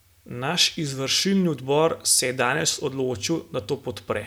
Naš izvršilni odbor se je danes odločil, da to podpre.